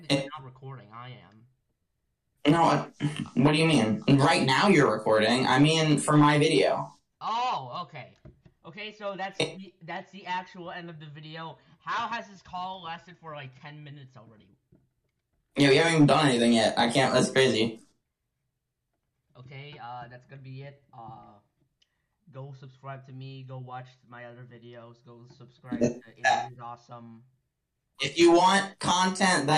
it, not recording. I am. No, what do you mean? Right now you're recording. I mean for my video. Oh, okay. Okay, so that's it, the, that's the actual end of the video. How has this call lasted for like 10 minutes already? Yeah, we haven't even done anything yet. I can't. That's crazy. Okay, uh, that's gonna be it. Uh, go subscribe to me. Go watch my other videos. Go subscribe It Is Awesome. If you want content that